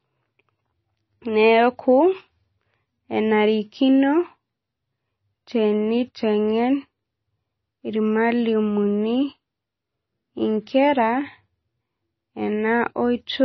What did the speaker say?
neeku enarikino teniteng'en irmalimuni inkera ena oitoi